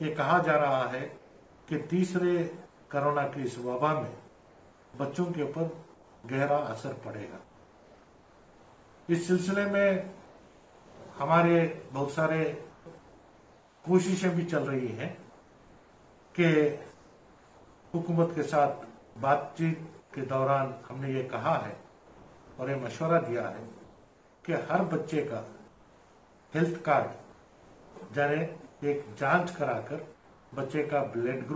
ये कहा जा रहा है कि तीसरे कोरोना की इस वबा में बच्चों के ऊपर गहरा असर पड़ेगा इस सिलसिले में हमारे बहुत सारे कोशिशें भी चल रही हैं कि हुकूमत के साथ बातचीत के दौरान हमने ये कहा है और ये मशवरा दिया है कि हर बच्चे का हेल्थ कार्ड जाने एक जांच कराकर बच्चे का ब्लड